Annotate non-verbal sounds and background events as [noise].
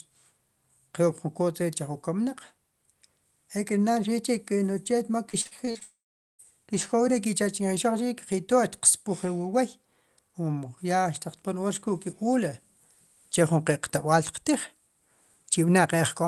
tqyo'k wu kotz' chij wu kamnaq ek'ri naan xb'iij k'chi no chermal [unintelligible] kixjoo wre' kicha chnk'ej ixoq chik kujito' tiqsb'uj re wu woy como ya xtapan ri or xku'l ke ri ula' che jun kiq to'b'aal tiqtij chib'na' ki